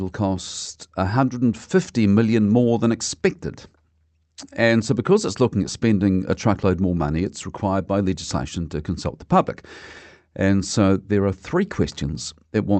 cost 150 million more than expected. And so because it's looking at spending a truckload more money, it's required by legislation to consult the public. And so there are three questions it wants